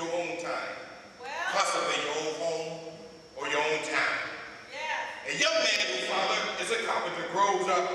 own time. Well. Possibly your own home or your own town. Yeah. A young man father is a carpenter, grows